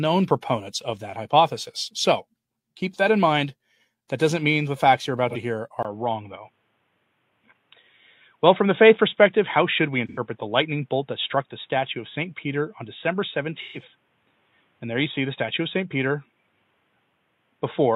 known proponents of that hypothesis. So keep that in mind. That doesn't mean the facts you're about to hear are wrong, though. Well, from the faith perspective, how should we interpret the lightning bolt that struck the statue of St. Peter on December 17th? And there you see the statue of St. Peter before